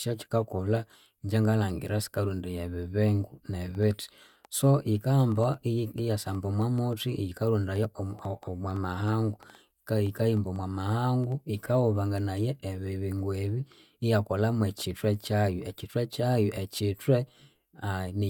esyakyikakolha ingye ngalhangira sikarondaya ebibingu nebithi so yikahamba iyasamba omwamuthi kikarondaya omwamahangu yikayikahimba omwamahangu yikawobekanaya ebibingu ebi iyakolha mwekyithwe kyayu ekyithwe kyayu. Ekyithwe